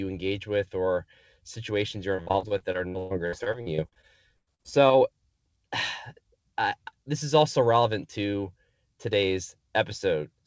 engage with or situations you're involved with that are no longer serving you. So uh, this is also relevant to today's episode.